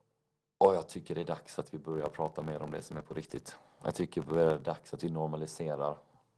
och jag tycker det är dags att vi börjar prata mer om det som är på riktigt. Jag tycker det är dags att vi normaliserar